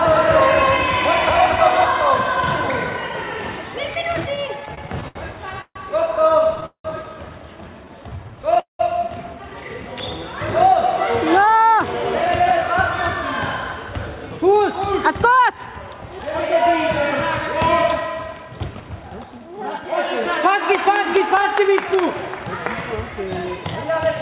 Vaj, malo, Lero! Vojka, Kosto, Kosto! Dvi minuti! Kosto! No! Put! A skos! aktivistů!